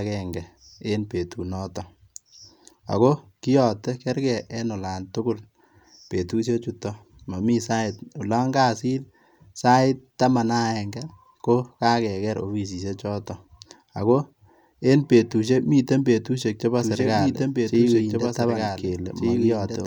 aenge en betu noton, ako koyote kerke en olon tukul betushek chutok monii sait olon kosir sait taman ak agenge ko kakeker offisisiek choton ako en betushek miten betushek chebo serikali chekikinde taban kele mokiyote